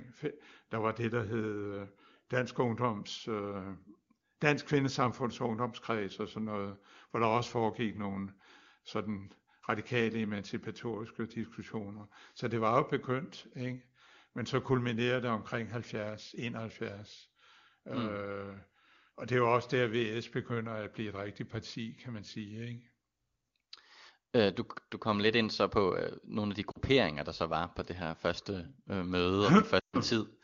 Der var det, der hed øh, Dansk Ungdoms... Øh, Dansk Kvindesamfunds Ungdomskreds og sådan noget, hvor der også foregik nogle sådan radikale emancipatoriske diskussioner. Så det var jo begyndt, ikke? men så kulminerede det omkring 70, 71. Mm. Øh, og det er jo også der, VS begynder at blive et rigtigt parti, kan man sige. Ikke? Øh, du, du kom lidt ind så på øh, nogle af de grupperinger, der så var på det her første øh, møde og den første tid